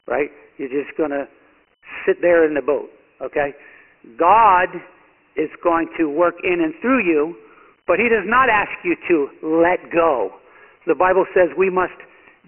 right? You're just going to sit there in the boat, okay? God is going to work in and through you but he does not ask you to let go. The Bible says we must